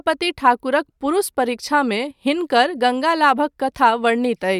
विद्यापति ठाकुरक पुरुष परीक्षामे हिनकर गङ्गालाभक कथा वर्णित